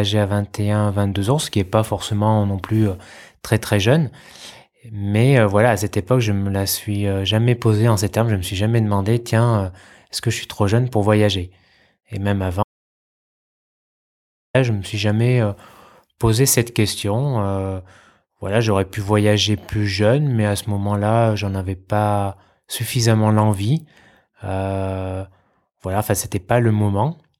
à 21, 22 ans, ce qui n'est pas forcément non plus très très jeune. Mais euh, voilà, à cette époque, je me la suis euh, jamais posée en ces termes. Je me suis jamais demandé, tiens, euh, est-ce que je suis trop jeune pour voyager Et même avant, voyage, je me suis jamais posé cette question. voilà, j'aurais pu voyager plus jeune, mais à ce moment-là, j'en avais pas suffisamment l'envie. voilà, enfin, c'était pas le moment.